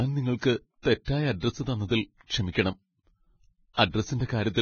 നിങ്ങൾക്ക് തെറ്റായ അഡ്രസ്സ് തന്നതിൽ ക്ഷമിക്കണം. അഡ്രസ്സിന്റെ കാര്യത്തിൽ